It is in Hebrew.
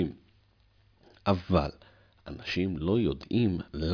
אבל אנשים לא יודעים למה